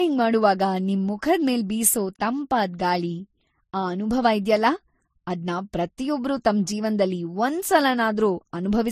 ಮಾಡೋವಾಗ ನಿಮ್ ಮುಖದ್ ಮೇಲ್ ಬೀಸೋ ತಂಪಾದ್ ಗಾಳಿ.. ಆ ಅನುಭವ ಇದ್ಯಲ್ಲ.. ಅದ್ನ ಪ್ರತಿಯೊಬ್ರೂ ತಮ್ ಜೀವನ್ದಲ್ಲಿ ಒಂದ್ಸಲನಾದ್ರೂ